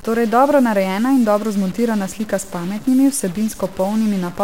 Torej dobro narejena in dobro zmontirana slika s pametnimi, vsebinsko polnimi